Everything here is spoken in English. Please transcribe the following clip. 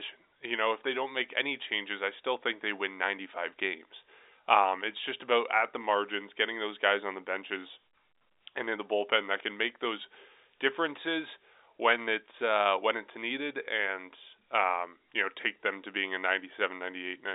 position. You know, if they don't make any changes, I still think they win 95 games. Um, it's just about at the margins, getting those guys on the benches and in the bullpen that can make those differences when it's uh, when it's needed and um, you know take them to being a 97 98